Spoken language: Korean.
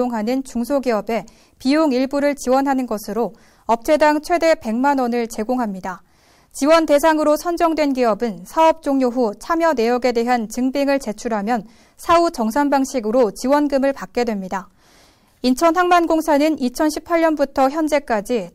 이용하는 중소기업에 비용 일부를 지원하는 것으로 업체당 최대 100만 원을 제공합니다. 지원 대상으로 선정된 기업은 사업 종료 후 참여 내역에 대한 증빙을 제출하면 사후 정산 방식으로 지원금을 받게 됩니다. 인천항만공사는 2018년부터 현재까지